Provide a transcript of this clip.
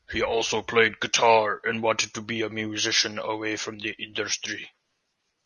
He also played guitar and wanted to be a musician away from the industry.